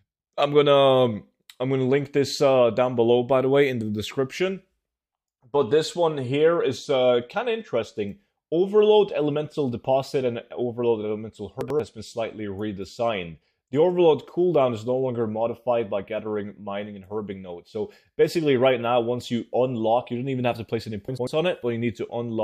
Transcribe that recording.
I'm gonna um, I'm gonna link this uh, down below, by the way, in the description. But this one here is uh, kind of interesting. Overload Elemental Deposit and Overload Elemental Herb has been slightly redesigned. The overload cooldown is no longer modified by gathering, mining, and herbing nodes. So basically right now, once you unlock, you don't even have to place any points on it, but you need to unlock